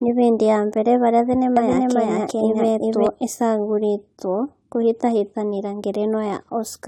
Nĩ hĩndĩ ya mbere harĩa thenema ya kenya ĩhetwo ĩcagũrĩtwo kũhĩtahĩtanĩra ngerenwa ya Oscars